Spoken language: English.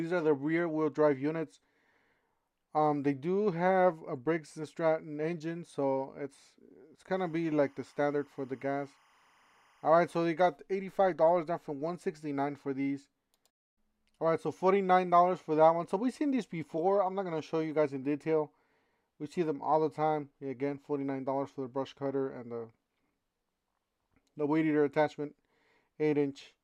these are the rear wheel drive units. Um, they do have a Briggs and Stratton engine, so it's it's gonna be like the standard for the gas. All right, so they got eighty-five dollars down from one sixty-nine for these. All right, so forty-nine dollars for that one. So we've seen these before. I'm not gonna show you guys in detail. We see them all the time. again, forty-nine dollars for the brush cutter and the the weed eater attachment, eight inch,